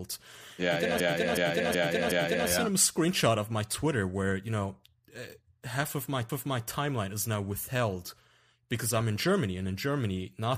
Yeah, and then yeah, I sent yeah. him a screenshot of my Twitter where you know eh, half of my timeline is now withheld because I'm in Germany, and in Germany